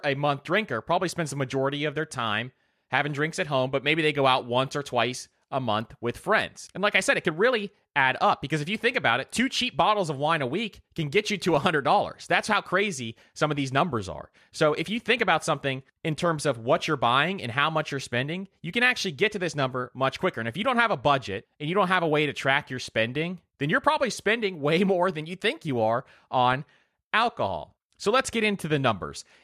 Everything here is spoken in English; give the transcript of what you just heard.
a month drinker probably spends the majority of their time having drinks at home, but maybe they go out once or twice a month with friends. And like I said, it could really add up because if you think about it, two cheap bottles of wine a week can get you to $100. That's how crazy some of these numbers are. So if you think about something in terms of what you're buying and how much you're spending, you can actually get to this number much quicker. And if you don't have a budget and you don't have a way to track your spending, then you're probably spending way more than you think you are on alcohol. So let's get into the numbers.